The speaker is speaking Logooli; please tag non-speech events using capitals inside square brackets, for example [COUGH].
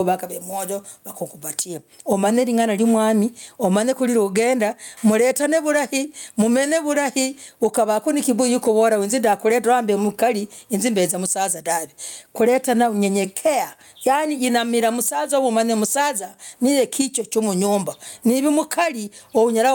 vovoo kavemoyoo wakupatia umanyelingana ya mwamii umanyekuliugendah mletena vulai mmenyevulaii ukavaku nakiburi yakuvolah hinzii ndakusetah mletena vulai mmenyevulaii ukavaku nakiburi yakuvolah hinzii ndakusetah mkarii hinz [HESITATION] mbeza msaza dahv [HESITATION] kuletanah naunyenyekeah wakwinamiriaahh umanye msazah ne [HESITATION] kichwa yamnyumbah niv [HESITATION] mkali unyalah